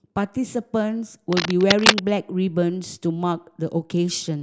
participants will be wearing black ribbons to mark the occasion